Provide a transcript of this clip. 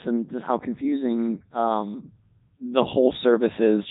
and just how confusing um, the whole service is.